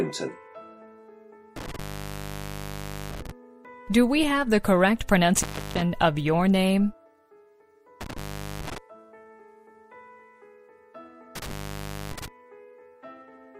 Titherington. Do we have the correct pronunciation of your name?